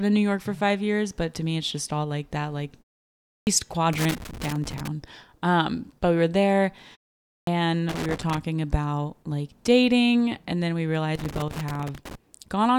in New York for five years. But to me, it's just all like that, like East Quadrant downtown. Um, but we were there and we were talking about like dating. And then we realized we both have gone on